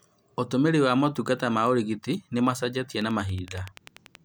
Ũtũmĩrĩ wa motungata ma ũrigiti nĩ macenjetie na Mahinda